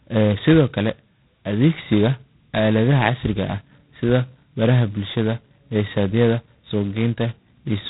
sido kale adeegsiga, iyo suuq geenta,